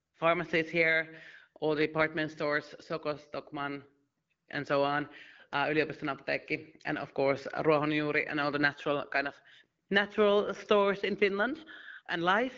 pharmacies here, all the department stores, Sokos, Stockmann, and so on, uh, Yliopiston Apteekki, and of course Ruohonjuuri and all the natural kind of natural stores in Finland. And Life,